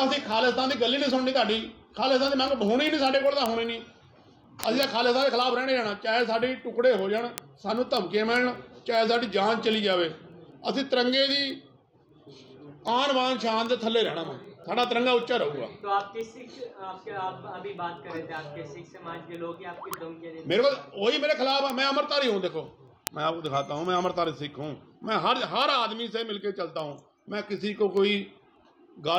ਅਸੀਂ ਖਾਲਿਸਤਾਨ ਦੀ ਗੱਲ ਹੀ ਨਹੀਂ ਸੁਣਨੀ ਤੁਹਾਡੀ ਖਾਲਿਸਤਾਨ ਦੀ ਮੰਗ ਹੋਣੀ ਨਹੀਂ ਸਾਡੇ ਕੋਲ ਤਾਂ ਹੋਣੀ ਨਹੀਂ ਅਸੀਂ ਖਾਲਿਸਤਾਨ ਦੇ ਖਿਲਾਫ ਰਹਿਣੇ ਜਾਣਾ ਚਾਹੇ ਸਾਡੇ ਟੁਕੜੇ ਹੋ ਜਾਣ ਸਾਨੂੰ ਧਮਕੀਆਂ ਮਿਲਣ ਚਾਹੇ ਸਾਡੀ ਜਾਨ ਚਲੀ ਜਾਵੇ ਅਸੀਂ ਤਿਰੰਗੇ ਦੀ ਆਨ ਬਾਨ ਸ਼ਾਨ ਦੇ ਥੱਲੇ ਰਹਿਣਾ ਵਾ खड़ा तिरंगा उच्चा रहूंगा तो आपके सिख आपके आप अभी बात कर रहे थे आपके सिख समाज के लोग आपके दम के मेरे को वही मेरे खिलाफ है मैं अमरतारी हूँ देखो मैं आपको दिखाता हूँ मैं अमरतारी सिख हूँ मैं हर हर आदमी से मिलकर चलता हूँ मैं किसी को कोई गाली